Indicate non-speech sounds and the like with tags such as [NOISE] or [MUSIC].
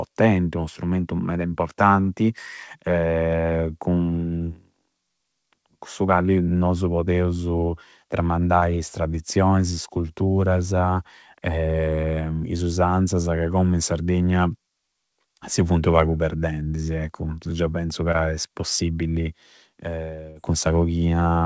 potenti e unu stumentu meda importanti cun [HESITATION] su calli nosu podeusu tramandai is tradizionisi is culutrasa e [HESITATION] is usanzasa ca commu in Sardegna si funti unu pagu perdendisi. Eccu, deu penzu ca es possibili [HESITATION] cun sa coghina